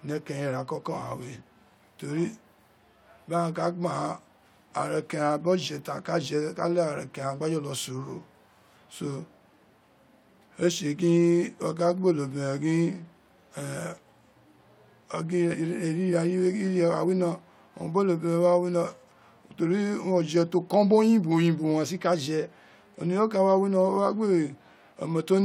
ekeren ira koko ghan we teri nagjan ka gba aghan ara eken gja biri ofe tagjan kq je owun re leghe ara ekeren gjan gba soro so ee tse gin o kgba gba olobiren gin ina ire yiwe gidife ma wino owun biri olobiren wa wono teri oje ti o kon biri oyinbu oyinbu owun aghan si ka je onoye okan wa wino o wa gba to